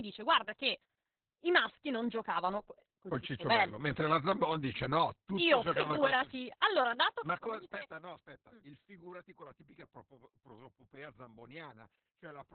dice, guarda che i maschi non giocavano col, col Cicciobello. Mentre la Zambon dice no, tutti Io giocavano figurati. Col... Allora, dato che Ma comunque... co- aspetta, no, aspetta. Mm. Il figurati con la tipica propo- prosopopea zamboniana, cioè la